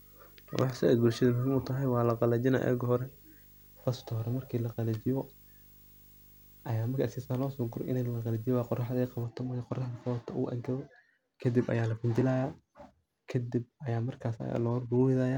wax zaaid bulshada muhim ugu tahay, waa la qalaajini ega hore, fasti hore, marki la qalajiyo aa marki asaga sa losoo guro ini la qalajiyo way qoraxd ay qabato, markay qoraxd ay qabato uu engago kadib aya la finjilaaya kadib aya markas aya loo dubaya